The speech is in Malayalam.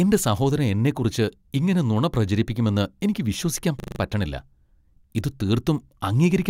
എന്റെ സഹോദരൻ എന്നെക്കുറിച്ച് ഇങ്ങനെ നുണ പ്രചരിപ്പിക്കുമെന്ന് എനിക്ക് വിശ്വസിക്കാൻ പറ്റണില്ല. ഇത് തീർത്തും അംഗീകരിക്കാൻ